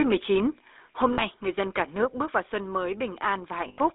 COVID-19, hôm nay người dân cả nước bước vào xuân mới bình an và hạnh phúc.